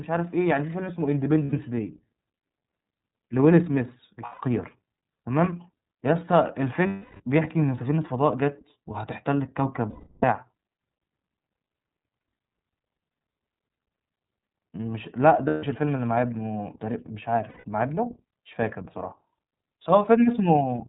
ومش عارف ايه يعني في فيلم اسمه اندبندنس داي لويل سميث الحقير تمام يا اسطى الفيلم بيحكي ان سفينة فضاء جت وهتحتل الكوكب وبتاع مش لا ده مش الفيلم اللي مع ابنه تقريبا مش عارف مع ابنه مش فاكر بصراحة بس هو فيلم اسمه